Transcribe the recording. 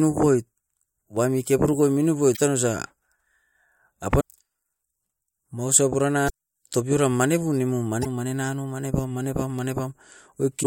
minupoit wami kepurokoi minupoit ostan osa. Apandum maus a puran topiram manipun nimun, mani mani nanao, manipam, manipam, manipam oit